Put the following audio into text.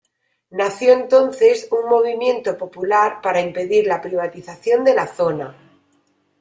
Nació entonces un movimiento popular para impedir la privatización de la zona.